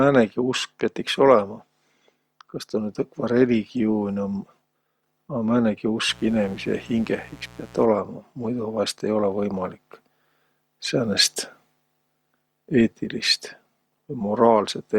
määnegi usk piät iks olõma. Kas tä no õkva religiuun um, a määnegi usk inemise hingeh iks piät olõma. Muido vaest ei olõ võimalik säänest eetilist ja moraalsõt